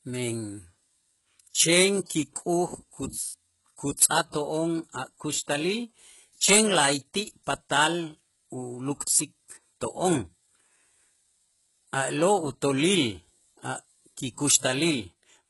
men chen kik'uj kutz kutz'ajto'on a' kuxtalil chen la'ayti' patal uluk'sik to'on, a'lo' utoolil a' kikuxtalil